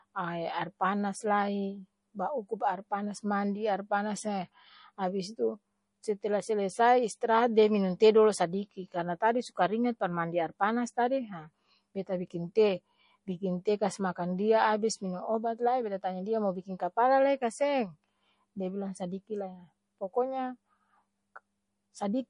ae aer panas lai, ba ukup aer panas, mandi aer panas e, abis itu setela selesai istirahat dia minong te dolo sadiki karna tadi su karingat par mandi aer panas tadi ha beta biking te, biking te, kas makan dia abis minom obat lae beta tanya dia mau biking kapala lai ka seng? Dia bilang sadiki lai ha, poko nya sadiki